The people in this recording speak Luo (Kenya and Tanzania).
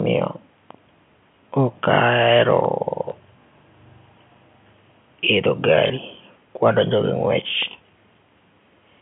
omiyo ok ahero idho gari kwadonjo gi ng'wech.